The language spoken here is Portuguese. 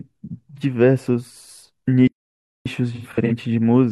diversos nichos diferentes de música